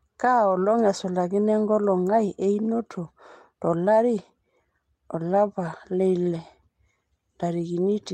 kaa olong' esulakino enkolong ai einoto telaari olapa leile ntarikini